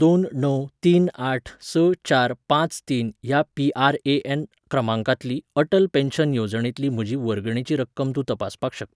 दोन णव तीन आठ स चार पाच तीन ह्या पी.आर.ए.एन. क्रमांकातली अटल पेन्शन येवजणेंतली म्हजी वर्गणेची रक्कम तूं तपासपाक शकता?